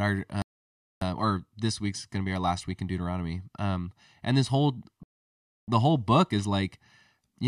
our uh, or this week's going to be our last week in Deuteronomy. Um, and this whole the whole book is like – you